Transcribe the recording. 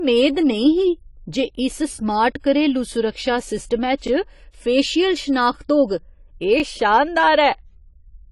मेद नेईं ही जे इस स्मार्ट घरेलू सुरक्षा सिस्टमै च फेशियल शनाखत होग। एह् शानदार ऐ!